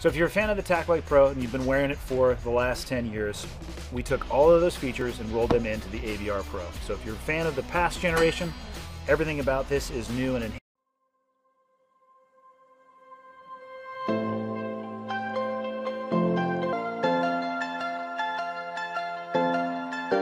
So if you're a fan of the TacLite Pro and you've been wearing it for the last 10 years, we took all of those features and rolled them into the ABR Pro. So if you're a fan of the past generation, everything about this is new and enhanced.